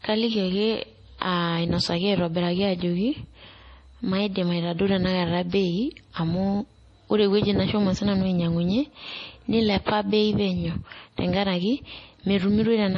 kaliki ake ,ainosaki aitobiraki ajoki maidim aitadou tenakata bei amu ore ewueji sii nanu nashomo ainyiang'unye neilepa bei penyo tenkaraki metumitoi